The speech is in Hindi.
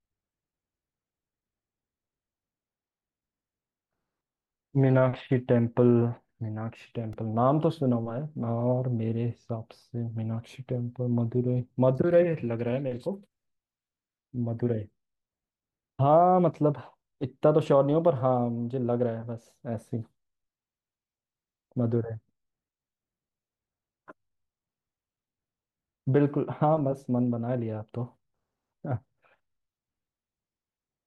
मीनाक्षी टेम्पल मीनाक्षी टेम्पल नाम तो सुना हुआ है और मेरे हिसाब से मीनाक्षी टेम्पल मदुरई मदुरई लग रहा है मेरे को मदुरई हाँ मतलब इतना तो श्योर नहीं हूँ पर हाँ मुझे लग रहा है बस ऐसे ही, मदुरई बिल्कुल हाँ बस मन बना लिया आप तो हाँ,